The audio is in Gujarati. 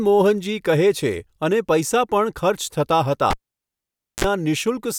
મોહન જી કહે છે, અને પૈસા પણ ખર્ચ થતા હતા, અહિંયા નિઃશુલ્ક